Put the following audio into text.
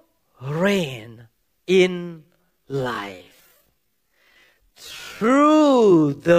reign in life through the